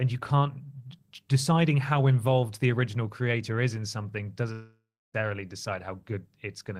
and you can't deciding how involved the original creator is in something doesn't necessarily decide how good it's going to